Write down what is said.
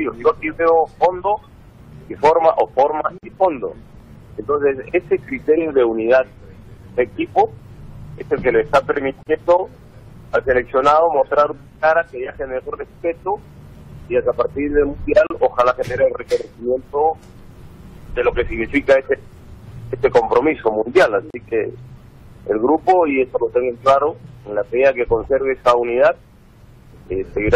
Yo aquí veo fondo y forma o forma y fondo. Entonces, ese criterio de unidad de equipo es el que le está permitiendo al seleccionado mostrar cara que ya generó respeto y a partir del Mundial ojalá genere un reconocimiento de lo que significa este, este compromiso mundial. Así que el grupo, y esto lo tengan claro, en la medida que conserve esa unidad, eh, seguirá